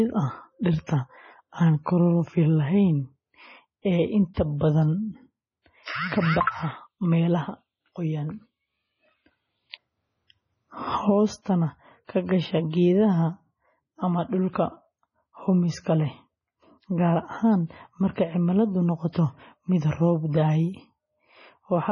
mid ah dhirta aan chlorophyll lahayn ee inta badan ka baxa meelaha qoyan, hoostana ka gasha geedaha ama dhulka humiska leh, gaar ahaan marka cimiladu noqoto mid roobab da’ay. Waxaa